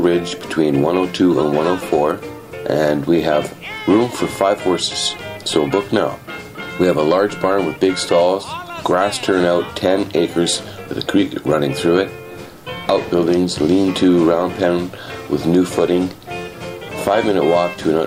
Ridge between 102 and 104, and we have room for five horses. So book now. We have a large barn with big stalls, grass turnout 10 acres with a creek running through it, outbuildings, lean-to, round pen with new footing, 5 minute walk to an